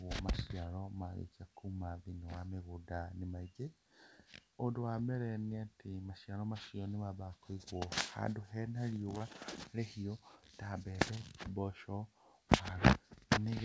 maciaro marĩkia kuuma thĩinĩ wa mĩgũnda nĩ maingĩ, ũndũ wa mbere nĩatĩ maciaro macio nĩmambaga kũigwo handũ hena riũa rĩhiũ ta mbembe, mboco